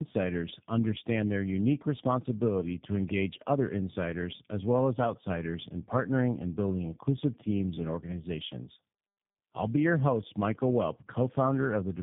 insiders understand their unique responsibility to engage other insiders as well as outsiders in partnering and building inclusive teams and organizations. I'll be your host, Michael Welp, co founder of the